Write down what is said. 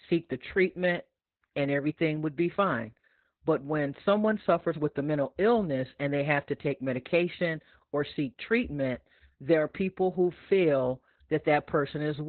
seek the treatment, and everything would be fine. But when someone suffers with a mental illness and they have to take medication or seek treatment, there are people who feel that that person is